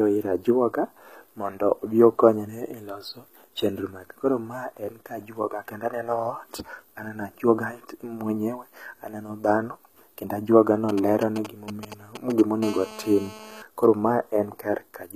ir ajuoga mondo obi okonyre e loso chenro mage. Koro mae en kajuoga kendo aneno anena ajuoga mwenyewe , aneno dhano kendo ajuoga no lero ne gimomiyo gimonego otim, koro mae en kar ka